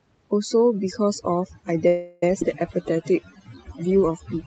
also because of I daresay the apathetic view of